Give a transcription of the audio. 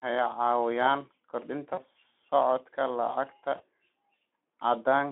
Waxay caawiyaan kordhinta socodka lacagta caddaanka